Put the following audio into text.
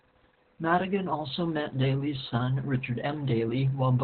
Madigan also met Daley's son Richard M. Daley, while